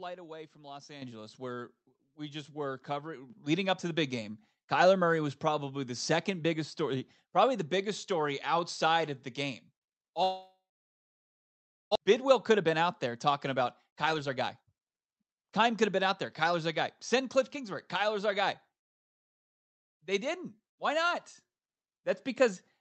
flight away from Los Angeles, where we just were covering leading up to the big game. Kyler Murray was probably the second biggest story, probably the biggest story outside of the game all Bidwill could have been out there talking about Kyler's our guy. Keim could have been out there. Kyler's our guy. Send Cliff Kingsbury. Kyler's our guy. They didn't. Why not? That's because